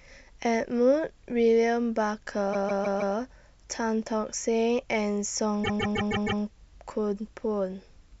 Edmund William Barker Tan Tock Seng and Song Koon Poh